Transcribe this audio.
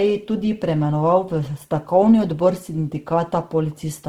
tudi preimenoval v Stavkovni odbor sindikata policistov.